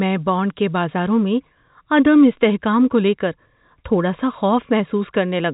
میں بانڈ کے بازاروں میں عدم استحکام کو لے کر تھوڑا سا خوف محسوس کرنے لگا